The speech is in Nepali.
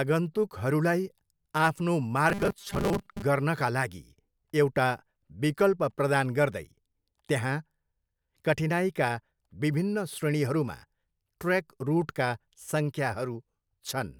आगन्तुकहरूलाई आफ्नो मार्ग छनोट गर्नाका लागि एउटा विकल्प प्रदान गर्दै, त्यहाँ कठिनाइका विभिन्न श्रेणीहरूमा ट्रेक रुटका सङ्ख्याहरू छन्।